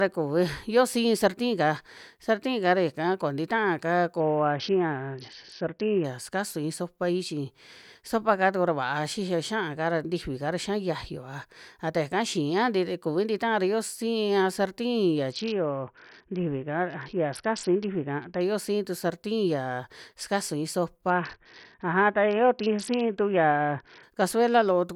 ra kuvi yio siin sartin'ka, sartin'ka ra yaka koo ntitaaka koa xiia s- s- sartin ya sakasui sopai chi, sopa'ka tuku ra vaa xixia xaa ka ra ntifi'ka ra xiaa yayua, a ta yaka xiaa nte kuvi ntita'a yo siia sartin ya chiyo ntifi'ka, yia sakasui ntifi'ka, ta yoo sii tu sartin ya sukasui sopa, aja ta yoo ti siin tu yaa cazuela loo